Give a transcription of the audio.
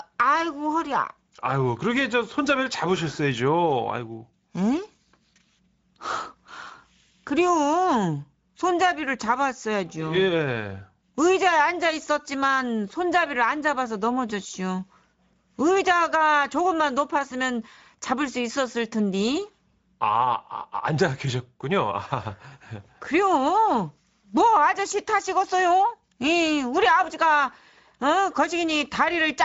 아이고 허리야. 아이고 그러게 저 손잡이를 잡으셨어야죠. 아이고. 에? 그리요 손잡이를 잡았어야죠. 예. 의자에 앉아 있었지만 손잡이를 안 잡아서 넘어졌슈. 의자가 조금만 높았으면 잡을 수 있었을 텐디 아, 아 앉아 계셨군요. 그래요. 뭐 아저씨 탓이겠어요? 이 우리 아버지가 어 거시기니 다리를